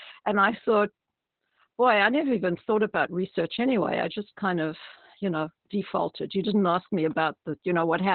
And I thought, boy, I never even thought about research anyway. I just kind of, you know, defaulted. You didn't ask me about the, you know, what